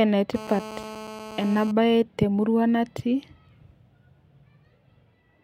ene tipat ena bae temurua natii